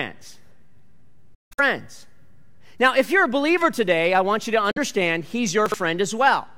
friends. Friends. Now, if you're a believer today, I want you to understand he's your friend as well.